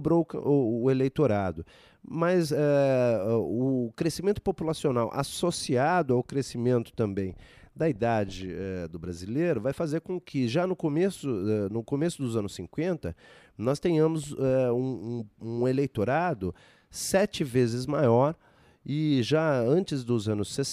dobrou o, o eleitorado. Mas é, o crescimento populacional associado ao crescimento também da idade do brasileiro vai fazer com que já no começo, no começo dos anos 50 nós tenhamos um, um, eleitorado sete vezes maior e já antes dos anos